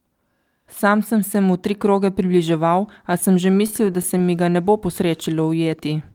Sam sem se mu tri kroge približeval, a sem že mislil, da se mi ga ne bo posrečilo ujeti.